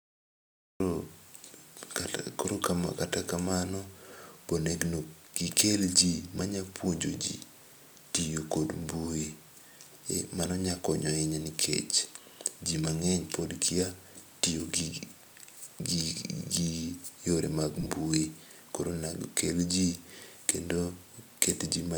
.Koro kata kama no onego gi kel ji ma nya puonjo ji tiyo kod mbui mano nya konyo ahinya nikech ji mang'eny pod kia tiyo gi yore mag mbui koro onego kel ji kendo kel ji ma